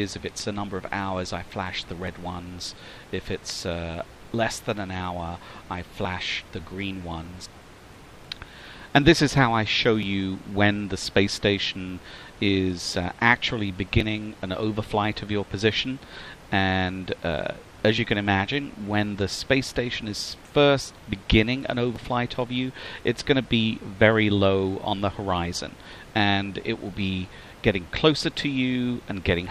is, if it's a number of hours, I flash the red ones. If it's uh, less than an hour, I flash the green ones. And this is how I show you when the space station is uh, actually beginning an overflight of your position. And uh, as you can imagine, when the space station is first beginning an overflight of you, it's going to be very low on the horizon. And it will be getting closer to you and getting